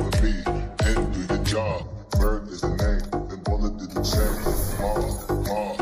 with me, and do your job. Bird is the name, and bullet did the chain. Ma, ma,